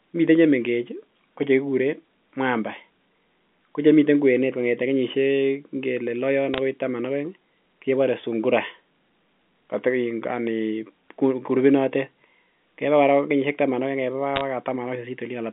miten chemengech ih kochekikuren Mwamba ko chemiten kwenet kong'eten kenyisiek ngele loo akoi taman ak oeng ih kebore Sungura koto yani grupit notet keba kora kenyisiek taman akeba baka kenyisiek taman ak sisisit olin ana